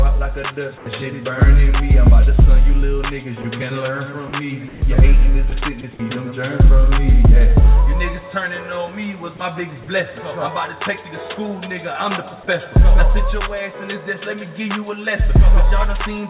like a dust, That shit burning me. I'm about to sun you little niggas. You can learn from me. Your hating is a sickness. Feed them germs from me. Yeah. You niggas turning on me was my biggest blessing. I'm about to take you to school, nigga. I'm the professor. Now sit your ass in this desk. Let me give you a lesson. Cause y'all done seen